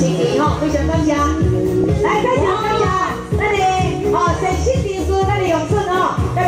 新年吼，非常感谢，来感谢感谢，咱嘞。哦，在新田村那个永顺哦，那